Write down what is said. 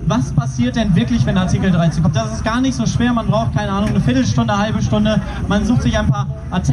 was passiert denn wirklich, wenn Artikel 13 kommt. Das ist gar nicht so schwer, man braucht, keine Ahnung, eine Viertelstunde, eine halbe Stunde. Man sucht sich ein paar Artikel,